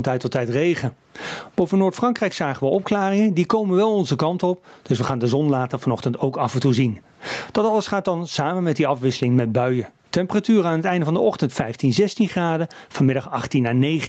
tijd tot tijd regen. Boven Noord-Frankrijk zagen we opklaringen, die komen wel onze kant op, dus we gaan de zon later vanochtend ook af en toe zien. Dat alles gaat dan samen met die afwisseling met buien. Temperatuur aan het einde van de ochtend 15, 16 graden, vanmiddag 18 à 19